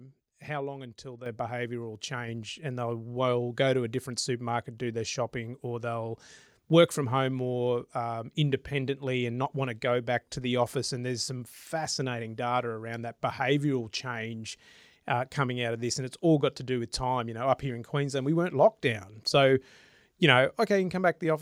how long until their behaviour will change and they'll well go to a different supermarket, do their shopping, or they'll work from home more um, independently and not want to go back to the office. And there's some fascinating data around that behavioural change uh, coming out of this, and it's all got to do with time. You know, up here in Queensland, we weren't locked down, so you know, okay, you can come back to the